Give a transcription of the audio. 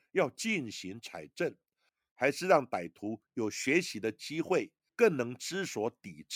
要进行采证，还是让歹徒有学习的机会，更能知所抵